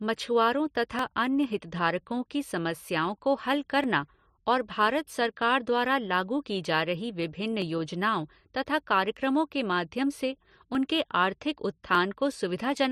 मुछआरों तथा अन्य हितधारकों की समस्याओं को हल करना और भारत सरकार द्वारा लागू की जा रही विभिन्न योजनाओं तथा कार्यक्रमों के माध्यम से उनके आर्थिक उत्थान को सुविधाजनक